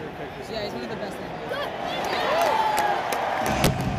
better Yeah, he's one of the best.